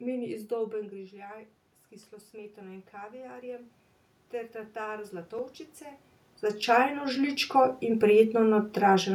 mini izdolben grižljaj, s kislo smetano in kaviarjem, ter tatar zlatovčice, za čajno žličko in prijetno nadraženost.